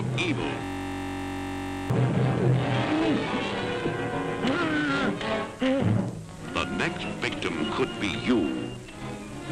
evil. The next victim could be you.